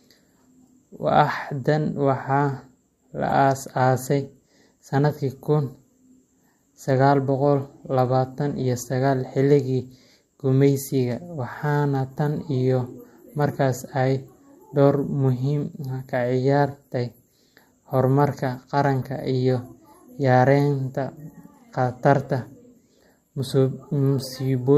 Waaxdan waxaa la aasaasay sanadkii kun sagal boqol labatan iyo sagal xilligii gumeysiga, waxaana tan iyo markaas ay door muhiim ah ka ciyaartay horumarka qaranka iyo yareynta khatarta musiibooyinka